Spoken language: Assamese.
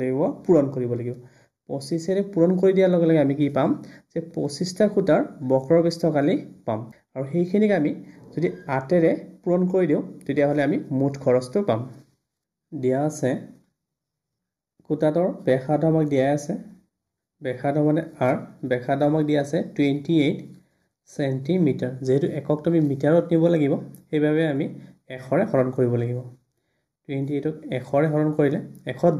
লাগিব পূৰণ কৰিব লাগিব পঁচিছেৰে পূৰণ কৰি দিয়াৰ লগে লগে আমি কি পাম যে পঁচিছটা সূতাৰ বক্ৰ বক্ৰপৃষ্ঠকালি পাম আৰু সেইখিনিক আমি যদি আঠেৰে পূৰণ কৰি দিওঁ তেতিয়াহ'লে আমি মুঠ খৰচটো পাম দিয়া আছে সূতাটোৰ বেখাদমক দিয়াই আছে বেখাদমানে আৰ বেখাদমক দিয়া আছে টুৱেণ্টি এইট চেণ্টিমিটাৰ যিহেতু একক তুমি মিটাৰত নিব লাগিব সেইবাবে আমি এশৰে হৰণ কৰিব লাগিব টুৱেণ্টি এইটক এশৰে হৰণ কৰিলে এশত